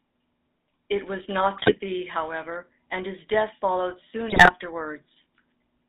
It was not to be, however, and his death followed soon afterwards.